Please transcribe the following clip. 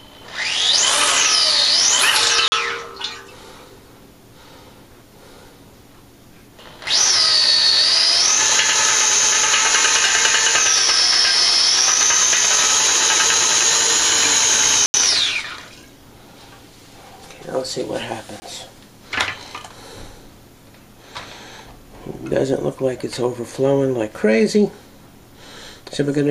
like it's overflowing like crazy. So we're going to